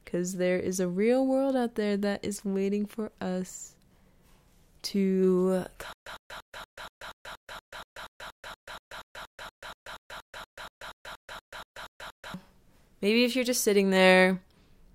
because there is a real world out there that is waiting for us to come maybe if you're just sitting there